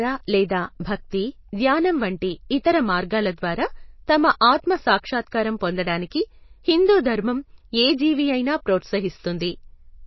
లేదా భక్తి, ధ్యానం వంటి ఇతర మార్గాల ద్వారా తమ ఆత్మ సాక్షత్కారం పొందడానికి హిందూ ధర్మం ఏ జీవియైనా ప్రోత్సహిస్తుంది.